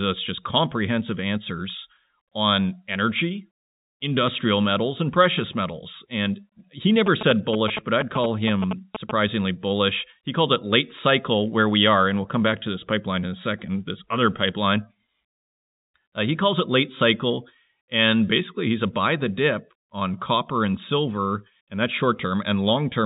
us just comprehensive answers on energy, industrial metals, and precious metals. And he never said bullish, but I'd call him surprisingly bullish. He called it late cycle where we are, and we'll come back to this pipeline in a second, this other pipeline. Uh, he calls it late cycle, and basically he's a buy the dip on copper and silver and that's short term and long term